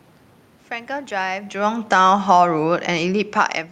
Frankel Drive Jurong Town Hall Road and Elite Park